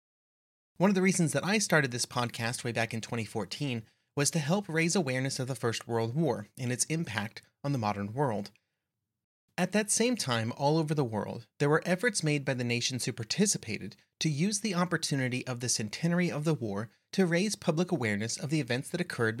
One of the reasons that I started this podcast way back in 2014 was to help raise awareness of the First World War and its impact on the modern world. At that same time, all over the world, there were efforts made by the nations who participated to use the opportunity of the centenary of the war to raise public awareness of the events that occurred